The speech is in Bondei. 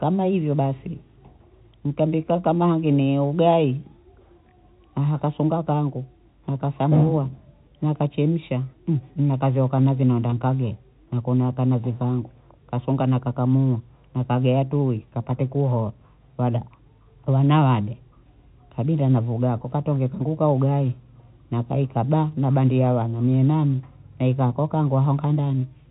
kama hivyo basi, nikampika kama wageni ugayi, aha kasunga kangu nakasambua, nakachemsha nakazioka nazi nanda nikagee nakuna kanazi zangu, kasunga nakakamua. nakageya tui kapake kuhowa wada wana wade kabinda navuuga hako katonge kangu ka ugayi, nakaeka ba nabandia wana mie nami, naeka kangu aho nkandani